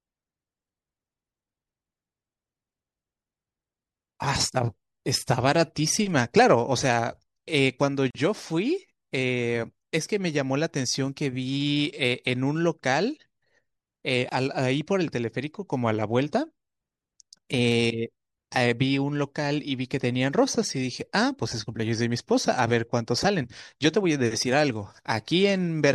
Ah, está, está baratísima. Claro, o sea, eh, cuando yo fui, eh, es que me llamó la atención que vi eh, en un local, eh, al- ahí por el teleférico, como a la vuelta eh, eh, vi un local y vi que tenían rosas y dije, ah, pues es cumpleaños de mi esposa, a ver cuántos salen. Yo te voy a decir algo, aquí en